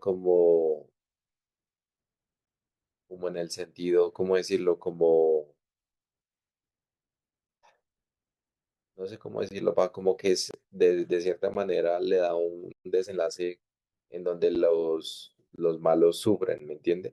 como, como en el sentido, ¿cómo decirlo? Como no sé cómo decirlo, pa, como que es- de, de cierta manera le da un desenlace en donde los, los malos sufren, ¿me entiende?